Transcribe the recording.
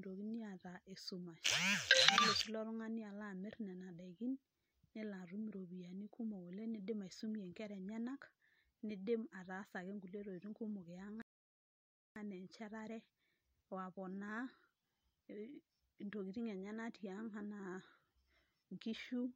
meitokini aata eshumash. neitoki oltung'ani alo amir nena daiki nelo atum iropiyiani kumok oleng' neidim aisumie inkera enyenak neidim ataasa ake nkulie tokiting' kumok ee ang' anaa enchetare wo aponaa intokiting' enyenak tiang' ana inkishu